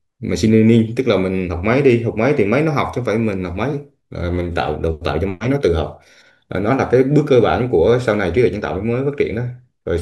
machine learning tức là mình học máy đi học máy thì máy nó học chứ không phải mình học máy Ờ, mình tạo đào tạo cho máy nó tự học Ờ, nó là cái bước cơ bản của sau này trí tuệ nhân tạo mới phát triển đó rồi